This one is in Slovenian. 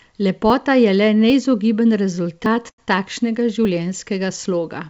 Lepota je le neizogiben rezultat takšnega življenjskega sloga!